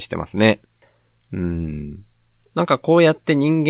してますね。うん。なんかこうやって人